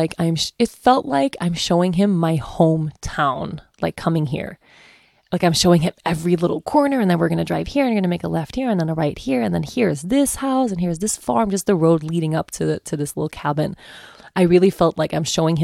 like I'm, sh- it felt like I'm showing him my hometown, like coming here. Like I'm showing him every little corner, and then we're gonna drive here, and you're gonna make a left here, and then a right here, and then here is this house, and here's this farm, just the road leading up to the, to this little cabin. I really felt like I'm showing him